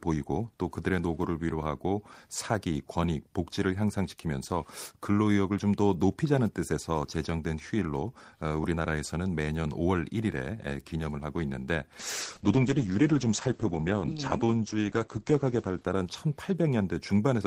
보이고 또 그들의 노고를 위로하고 사기, 권익, 복지를 향상시키면서 근로의욕을 좀 더 높이자는 뜻에서 제정된 휴일로 어, 우리나라에서는 매년 5월 1일에 에, 기념을 하고 있는데 노동절의 유래를 좀 살펴보면 예. 자본주의가 급격하게 발달한 1800년대 중반에서